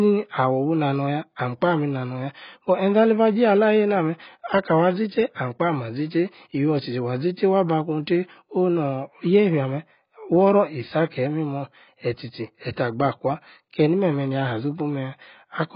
awor-wii nanorn-yah, ahm-kpaah minah-norn-yah, fuor, enze-aliba-jiji auah ayei-na meh, akawor-azi tei, ahm-kpah, ma-zi-tei, iwuor tchi-tchi wah-zi tei, wah-bah-kun tei, onor-yefia meh woror-e-sah-keh imimor, eyi-tchi-tchi. eta-gbah-kwah, keni-meh-meh nia-ha-zopu meh-yah?